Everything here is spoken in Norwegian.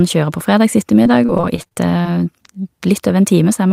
kjøre på fredags ettermiddag, og etter litt over en time så er